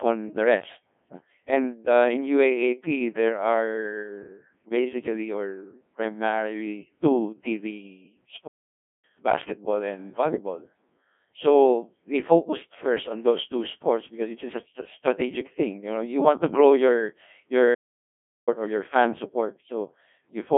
on the rest. And uh, in UAAP, there are basically or primarily two TV sports basketball and volleyball. So we focused first on those two sports because it's just a strategic thing. You know, you want to grow your your support or your fan support. So you